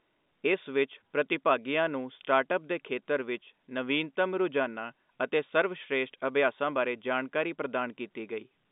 ਇਸ ਵਿੱਚ ਪ੍ਰਤੀਭਾਗੀਆਂ ਨੂੰ ਸਟਾਰਟਅੱਪਸ ਦੇ ਖੇਤਰ ਵਿੱਚ ਨਵੀਨਤਮ ਰੁਝਾਨਾਂ ਅਤੇ ਸਰਵਸ਼੍ਰੇਸ਼ਠ ਅਭਿਯਾਸਾਂ ਬਾਰੇ ਜਾਣਕਾਰੀ ਪ੍ਰਦਾਨ ਕੀਤੀ ਗਈ।